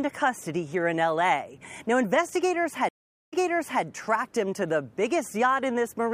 into custody here in L.A. Now, investigators had tracked him to the biggest yacht in this